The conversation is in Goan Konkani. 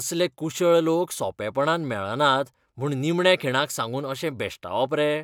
असले कुशळ लोक सोंपेपणान मेळनात म्हूण निमण्या खिणाक सांगून अशें भेश्टावप रे?